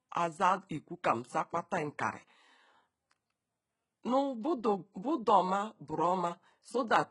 oza iyi ekwu koyan zakwata yinkari nu badu oma buroma